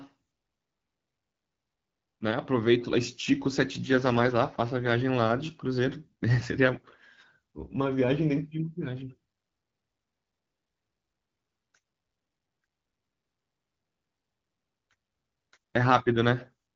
né? Aproveito lá, estico sete dias a mais lá, faço a viagem lá de cruzeiro. Seria uma viagem dentro de uma viagem. É rápido, né?